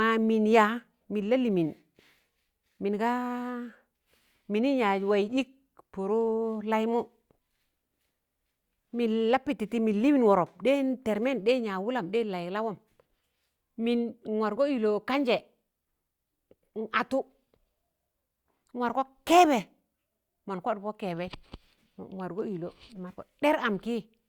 ya min ya min laliimin, min ga minin yan waiz ịk, pụrụ laimụ min lapititi, min liiwin wọrọp ɗẹn tẹrmẹn, ɗẹn yaag wụlam, ɗẹn layụk lawọm, min, nwargọ llọ kanjẹ n'atụ, n'wargọ kẹẹbẹ, mọn kwaḍụk pọ kẹbẹi nwargọ ịlọ nwargọ dẹr am kii,